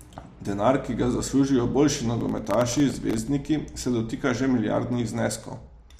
Denar, ki ga zaslužijo boljši nogometaši, zvezdniki, se dotika že milijardnih zneskov.